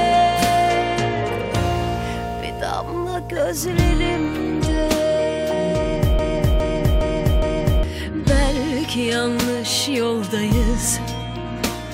Bir damla gözlerimde Belki yanlış yoldayız